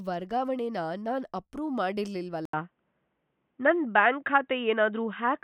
ವರ್ಗಾವಣೆನ ನಾನ್ ಅಪ್ರೂವ್‌ ಮಾಡಿರ್ಲಿಲ್ವಲ್ಲ! ನನ್ ಬ್ಯಾಂಕ್ ಖಾತೆ ಏನಾದ್ರೂ ಹ್ಯಾಕ್